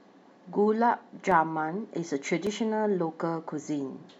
Gulab Jamun IS A Traditional Local Cuisine